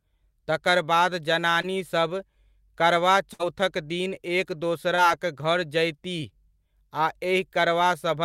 तकर बाद जनानीसभ करवा चौथक दिन एक दोसराक घर जयतीह आ एहि करवासभक